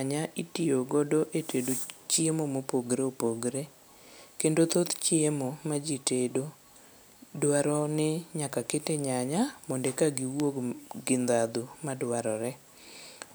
nyanya itiyo godo e tedo chiemo mopogore opogore kendo thoth chiemo maji tedo dwaro ni nyaka kete nyanya mondo eka giwuog ndhadhu madwarore.